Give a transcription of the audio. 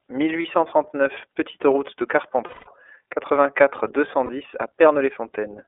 mille huit cent trente-neuf petite Route de Carpentras, quatre-vingt-quatre, deux cent dix à Pernes-les-Fontaines